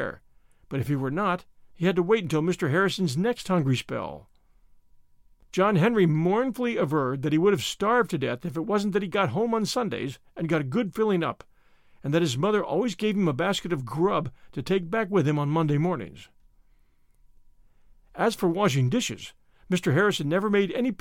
but if he were not, he had to wait until Mr. Harrison's next hungry spell. John Henry mournfully averred that he would have starved to death if it wasn't that he got home on Sundays and got a good filling up, and that his mother always gave him a basket of grub to take back with him on Monday mornings. As for washing dishes, Mr. Harrison never made any